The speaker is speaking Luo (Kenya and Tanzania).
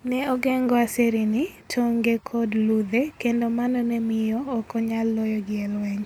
Ne ogeng'o aserini, tonge, kod ludhe, kendo mano ne miyo ok onyal loyogi e lweny.